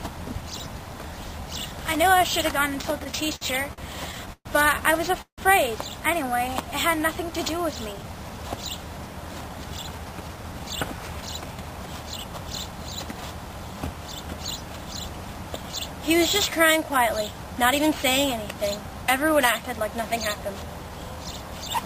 I knew I should have gone and told the teacher, but I was afraid. Anyway, it had nothing to do with me. He was just crying quietly, not even saying anything. Everyone acted like nothing happened.